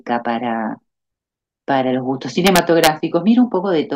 para, para los gustos cinematográficos, miro un poco de